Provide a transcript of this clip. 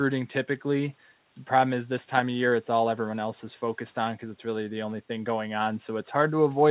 recruiting typically the problem is this time of year, it's all everyone else is focused on because it's really the only thing going on. So it's hard to avoid